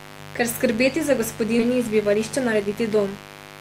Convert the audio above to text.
Ker skrbeti za gospodinjstvo pomeni iz bivališča narediti dom.